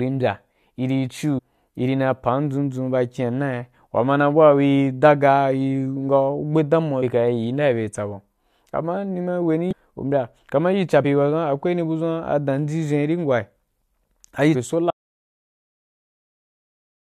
ri mbya i ri cio, i ri na pan dʒun dʒun ba kina a ndi umana abua gun daga guri ma ku gbe damuwa beri yi kan da bye d tsa bagu. Amma nima yi wei nì umbya kama in gape wa huan wani ri ba a huan wani ri ba a huan a danji zhen’í rí ungua’i, a iri japesolar